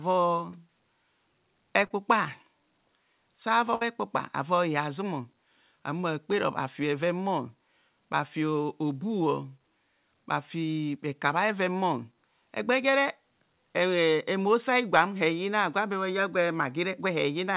bhavo hekpukpa, sabha vo hekpukpa bhavo bhihazum ahumo bhakper bhafi bhevenmor bhaci obu, bhafi bhekabhe a'ven mor egba jere em emose a'dnigwam eyina gwa be bha ya gwe magire gwa do eke si kpamne